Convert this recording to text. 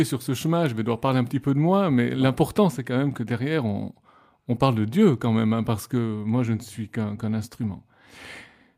sur ce chemin, je vais devoir parler un petit peu de moi, mais l'important, c'est quand même que derrière, on, parle de Dieu quand même, hein, parce que moi, je ne suis qu'un instrument.